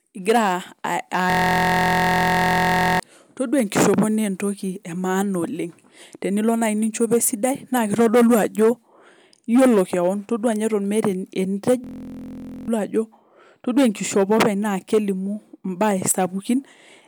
todua enkoshopo naa entoki emaana tenilo naaji nichopo esidai kitodolu Ajo eyiolou keon todua ninye Eton meeta enitejo todua enkoshopo openy naa kelimu mbaa sapukin